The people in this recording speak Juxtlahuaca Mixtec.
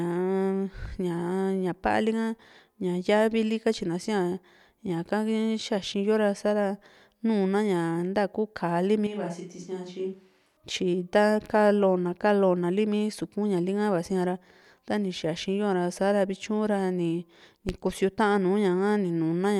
ñaa ña ña palika ñaa yavili katyina sia ñaka xaxiyo ra sa´ra nuna ña ntaku kalimi vasi tisia tyi tyi taka lo+ na ka lo´na mii suku´n ñali ka vasiara tani xaxiyo ña ra vityu ni kusio ta´an ña nu´yaña ña ka nu nuna ña